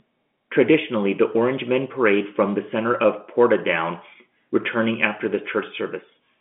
Traditionally the Orangemen parade from the centre of Portadown, returning after the church service.